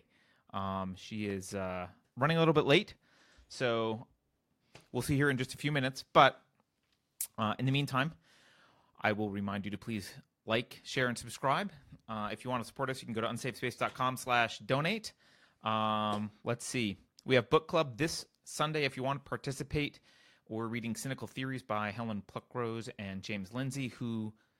Um, she is uh, running a little bit late, so we'll see her in just a few minutes. But uh, in the meantime, I will remind you to please like, share, and subscribe. Uh, if you want to support us, you can go to unsafespace.com slash donate. Um, let's see. We have book club this Sunday if you want to participate. We're reading Cynical Theories by Helen Pluckrose and James Lindsay, who